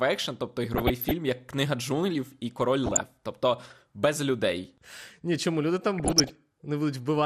лайв-екшн, тобто ігровий фільм, як Книга джунглів і Король Лев, тобто без людей. Ні, чому люди там будуть? Вони будуть вбивати